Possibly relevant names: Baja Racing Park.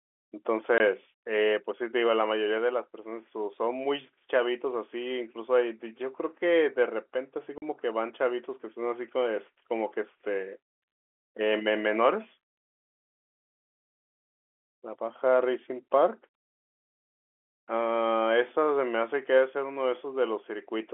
Entonces, eh, pues sí, te digo, la mayoría de las personas so- son muy chavitos así, incluso hay, di- yo creo que de repente así como que van chavitos que son así como, es- como que este, eh, me- menores, la Baja Racing Park. Ah, esa se me hace que debe ser uno de esos de los circuitos